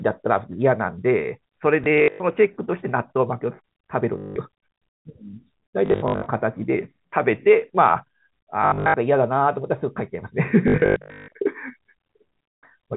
だったら嫌なんで、それで、そのチェックとして納豆巻きを食べるよ。大体そんな形で食べて、まあ、あもうなんか嫌だなと思ったらすぐ帰っちゃいますね。